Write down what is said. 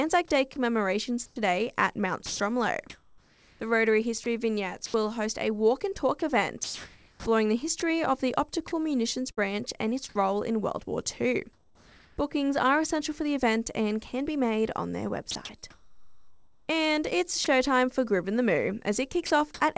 Anzac Day commemorations today at Mount Stromlo. The Rotary History Vignettes will host a walk and talk event exploring the history of the Optical Munitions Branch and its role in World War II. Bookings are essential for the event and can be made on their website. And it's showtime for Groovin the Moo as it kicks off at